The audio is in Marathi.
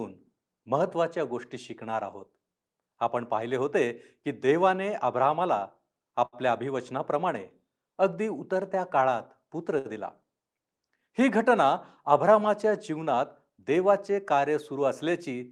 महत्वाच्या गोष्टी शिकणार आहोत आपण पाहिले होते की देवाने अब्रामाला आपल्या अभिवचनाप्रमाणे अगदी उतरत्या काळात पुत्र दिला ही घटना अभ्रामाच्या जीवनात देवाचे कार्य सुरू असल्याची